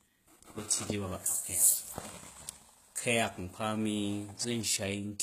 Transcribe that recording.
ba̱tyi nyit ba ba kap ku̱yak ku̱yak nkpa mi zun shai